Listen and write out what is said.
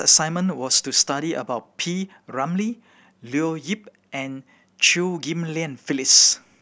assignment was to study about P Ramlee Leo Yip and Chew Ghim Lian Phyllis